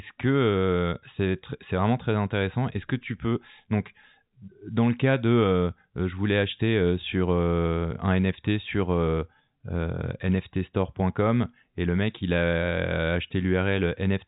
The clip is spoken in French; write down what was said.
est-ce que euh, c'est, vraiment très intéressant Est-ce que tu peux donc dans le cas de euh, je voulais acheter sur un NFT sur euh, nftstore.com et le mec il a acheté l'URL